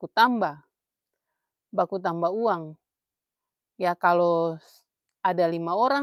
tamba, baku tamba uang yah kalu ada lima orang,